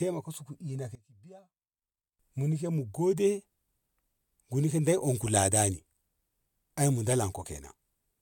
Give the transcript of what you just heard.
ku se ku biya muni ke mu gode guni ke anku lada ni ai mu ndalan ko kenan.